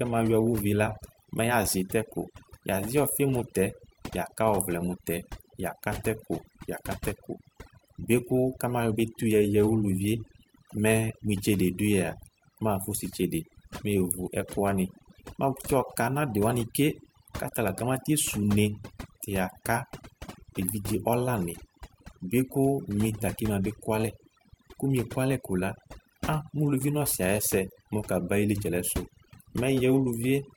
kɛmayɔ awʋvi la mɛ yazi tɛkʋ yazi ɔfi mʋtɛɛ yaka ɔvlɛ mʋtɛɛ yaka tɛkʋ yaka tɛkʋ biko kamays beto yɛ oluvie mɛ mo itsede dʋyɛa maƒʋsʋ itsede mevo ɛko wani matsi ɔka anadi wani ke katala kamatsi suene tiaka evidze ɔlani bikʋ mita kimabe kʋalɛ kʋ miekʋ alɛ kola aa mʋ ʋluvi nɔsi ayɛsɛ mɔkaba ayili tsɛlɛ sʋ mɛ yɛ ʋlʋvie